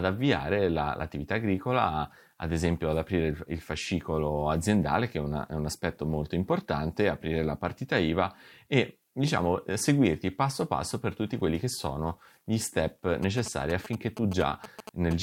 avviare la, l'attività agricola, ad esempio ad aprire il, il fascicolo aziendale, che è, una, è un aspetto molto importante, aprire la partita IVA e diciamo, eh, seguirti passo passo per tutti quelli che sono gli step necessari affinché tu già nel